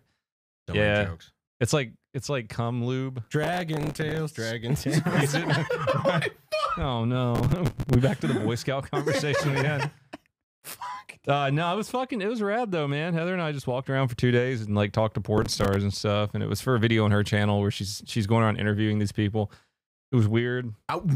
Don't yeah, it's like it's like cum lube. Dragon tails, dragon tails. oh no, we back to the Boy Scout conversation we had. Uh, no, it was fucking. It was rad though, man. Heather and I just walked around for two days and like talked to porn stars and stuff. And it was for a video on her channel where she's she's going around interviewing these people. It was weird. Oh